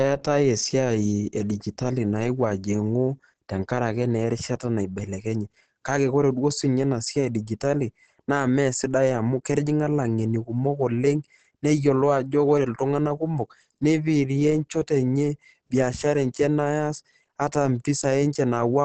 Keetai esiai edijitali naewuo ajing'u tenkaraki naa erishata naibelekenye. Kake ore sii ninye ena siai edigitali naa mee sidai amu ketijing'a ilang'eni kumok oleng neyiolou ajo ore iltung'ana kumok neipirie inchot enye, biashara enye neas ata impisai enche nawuo